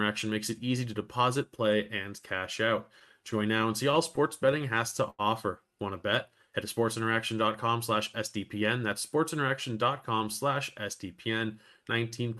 Interaction makes it easy to deposit, play, and cash out. Join now and see all sports betting has to offer. Want to bet? Head to sportsinteraction.com slash SDPN. That's sportsinteraction.com slash SDPN. 19